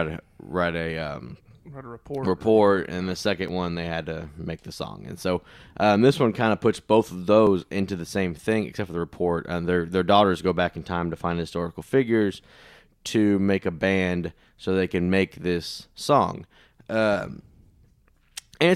a write a um, write a report report and the second one they had to make the song and so um, this one kind of puts both of those into the same thing except for the report and their their daughters go back in time to find historical figures to make a band so they can make this song. Um, and it's